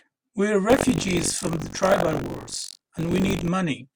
"We're refugees from the tribal wars, and we need money,"